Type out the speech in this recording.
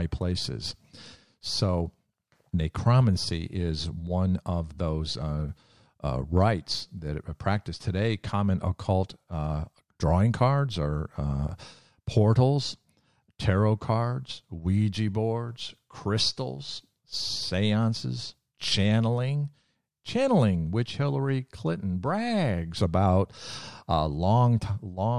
places. So necromancy is one of those uh, uh, rites that are practiced today. Common occult uh, drawing cards or uh, portals tarot cards, Ouija boards, crystals, seances, channeling. Channeling, which Hillary Clinton brags about uh, long, long